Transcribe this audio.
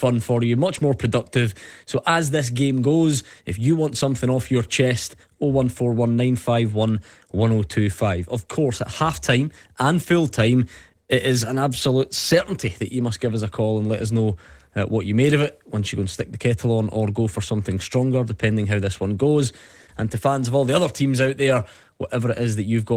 fun for you, much more productive. So as this game goes, if you want something off your chest, 01419511025. Of course, at half time and full time, it is an absolute certainty that you must give us a call and let us know uh, what you made of it once you go and stick the kettle on or go for something stronger, depending how this one goes. And to fans of all the other teams out there, whatever it is that you've got